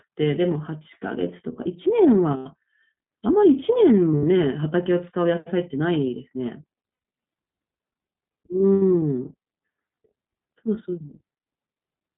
て、でも8ヶ月とか、1年は、あまり1年もね、畑を使う野菜ってないですね。うん。そうそう。